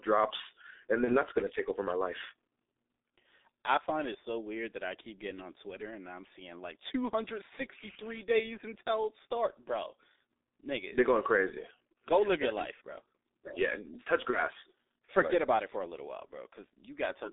drops, and that's going to take over my life. I find it so weird that I keep getting on Twitter and I'm seeing like 263 days until start, bro. Nigga, they're going crazy. Go yeah, live your life, bro. Yeah, touch grass. Forget like, about it for a little while, bro, because you got till